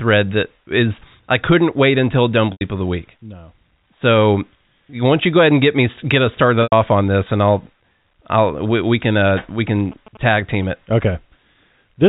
thread that is I couldn't wait until dumb bleep of the week. No. So, why don't you go ahead and get me get us started off on this, and I'll I'll we, we can uh we can tag team it. Okay. This